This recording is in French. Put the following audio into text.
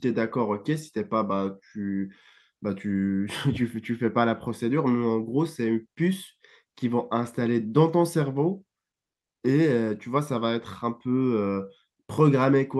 tu es d'accord, ok, si t'es pas, bah, tu, bah, tu, tu, fais- tu fais pas la procédure. Mais en gros, c'est une puce qu'ils vont installer dans ton cerveau. Et euh, tu vois, ça va être un peu euh, programmé, quoi,